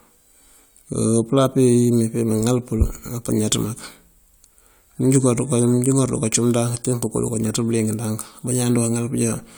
pëla pí mëmee pí maŋal pul apañaţ mak. mënjúŋar ndëkoo duka cum ndank te ndëkoo duka ñaţ bëliyëng ndank. Bañaan duka ŋal pëjá